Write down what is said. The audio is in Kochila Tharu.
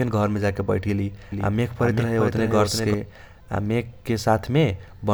फेन घरे जाके बैठ गेली। आ मेघ परैत रहे ओतने गस्के, आ मेघके साथमे